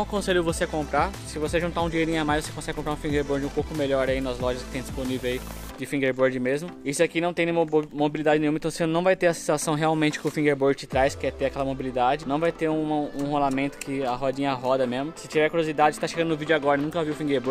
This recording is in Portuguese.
aconselho você a comprar. Se você juntar um dinheirinho a mais, você consegue comprar um fingerboard um pouco melhor aí nas lojas que tem disponível aí de fingerboard mesmo. Isso aqui não tem nenhuma mobilidade nenhuma, então você não vai ter a sensação realmente que o fingerboard te traz, que é ter aquela mobilidade. Não vai ter um, um rolamento que a rodinha roda mesmo. Se tiver curiosidade, está chegando no vídeo agora, nunca viu o fingerboard,